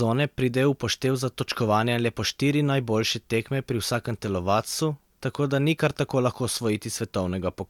sezone pridejo v poštev za točkovanje le po štiri najboljše tekme pri vsakem telovadcu, tako da ni kar tako lahko osvojiti svetovnega